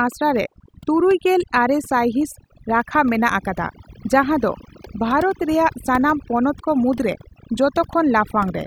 ᱟᱥᱲᱨᱮ ᱛᱩᱨᱩᱭ ᱜᱮᱞ ᱟᱨᱮ ᱥᱟᱭᱦᱤᱸᱥ ᱨᱟᱠᱷᱟ ᱢᱮᱱᱟᱜ ᱟᱠᱟᱫᱟ, ᱡᱟᱦᱟᱸ ᱫᱚ ᱵᱷᱟᱨᱚᱛᱛ ᱨᱮᱭᱟᱜ ᱥᱟᱱᱟᱢ ᱯᱚᱱᱚᱛᱠᱚ ᱢᱩᱫᱽᱨᱮ ᱡᱚᱛᱚ ᱠᱷᱚᱱ ᱞᱟᱯᱷᱟᱝᱨᱮ